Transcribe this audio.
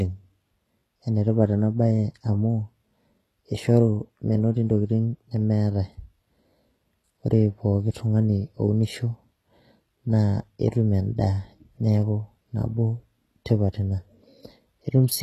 oleng, ene tipat ena bae amu, eishoru menotito ntokitin nemeetae, ore pooki tungani ounisho naa etum edaa. neeku nabo tipat Ina. etum sii